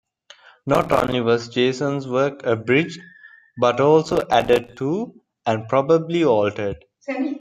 Not only was Jason's work abridged, but also added to, and probably altered.